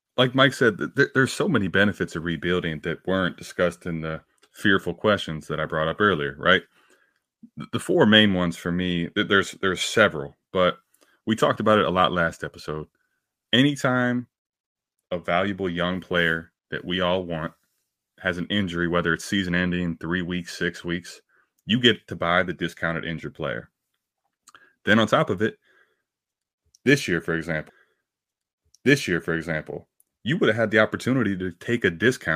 like Mike said, th- there's so many benefits of rebuilding that weren't discussed in the fearful questions that I brought up earlier, right? The four main ones for me, there's there's several, but we talked about it a lot last episode. Anytime a valuable young player that we all want has an injury, whether it's season ending, three weeks, six weeks, you get to buy the discounted injured player. Then on top of it, this year, for example, you would have had the opportunity to take a discount